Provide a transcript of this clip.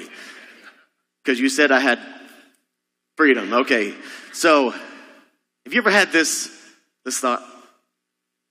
Because you said I had freedom. Okay. So, have you ever had this this thought?